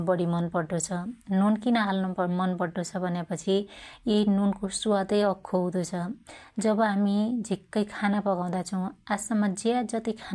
बढी मन पड्डो छ । नुन कीन हाल्नु मन पड्डो छ भन्यापछी यै नुनको स्वादै अख्खै हुदो छ । जब हामी झिक्कै खाना पकाउदा छु आज सम्म ज्या जति खाना